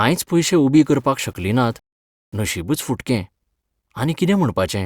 कांयच पयशे उबीं करपाक शकलीं नात, नशीबच फुटकें, आनी कितें म्हणपाचें.